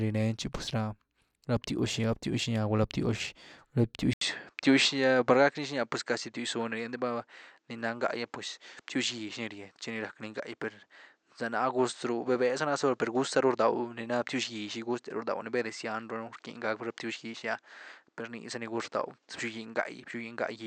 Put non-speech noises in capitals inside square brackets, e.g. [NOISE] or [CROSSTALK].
rie neeny tchi pues ra btywx, btywx xnya, gulá btywx- btywx, btywx gy ah par gackni xnya pues casi btywx-bzuugh ni, enity val nii ná ngá’gy ah pues btywx-gyx ni rye tchi rack nii ngáh gy per za náh gust ru, véh véh za na [UNINTELLIGIBLE] per gust ru rdaw ni naa btywx-gyx gy, gustyas ru rdaw ni bayde zyanru rquin gack ra btywx-gyx gy’a. per nii zani gust rdaw xob-giny ngáh, xob-giny ngáh gidy